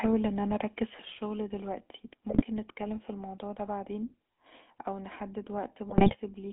بحاول اركز في الشغل دلوقتي، ممكن نتكلم في الموضوع دا بعدين او نحدد وقت مناسب ليك